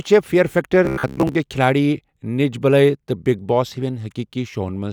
چھےٚ Fear Factor Khatron Ke Khiladi, Nach Baliye, تہٕ Big Boss ہِویٚن حٔقیٖقی شووَن منٛز